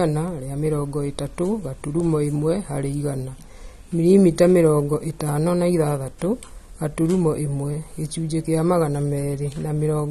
igana rĩa mĩrongo ĩtatũ gaturumo ĩmwe harĩ igana), mirimita mĩrongo ĩtano na ithathatũ gaturumo ĩmwe (gĩcunjĩ kĩa Magana merĩ ma mĩrongo